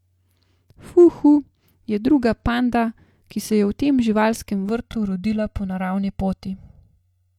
Fu Hu je druga panda, ki se je v tem živalskem vrtu rodila po naravni poti.